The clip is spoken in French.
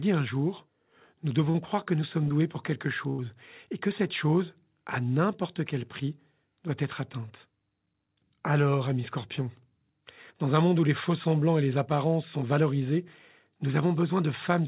dit un jour Nous devons croire que nous sommes doués pour quelque chose et que cette chose, à n'importe quel prix, doit être atteinte. Alors, ami Scorpion, dans un monde où les faux semblants et les apparences sont valorisés, nous avons besoin de femmes